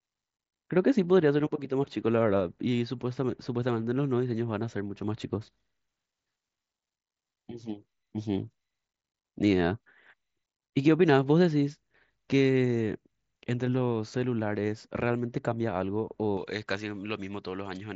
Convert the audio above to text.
Creo que sí podría ser un poquito más chico, la verdad, y supuestamente, supuestamente los nuevos diseños van a ser mucho más chicos. Ujú, ujú, Ni idea. ¿Y qué opinas ¿Vos decís que entre los celulares realmente cambia algo o es casi lo mismo todos los años en